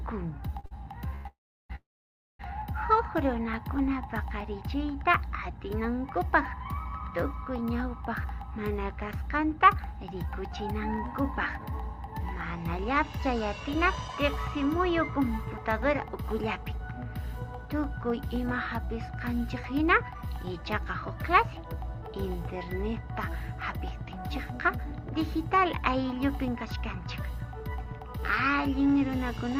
Jojronakuna paqarichuyta atinankupaq tukuy ñawpaq manakaskanta kasqanta rikuchinankupaq. Mana chayatina, atina yu computadora ukulapi, Tukuy ima hapisqanchiqhina echa kajo clase tam hapistini. kawsachikqa digital ayllupin kachkanchik allin runakunatan